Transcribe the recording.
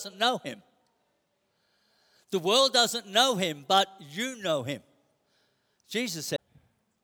doesn't know him. The world doesn't know him, but you know him. Jesus said